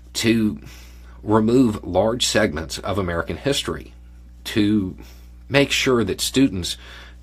to remove large segments of American history to make sure that students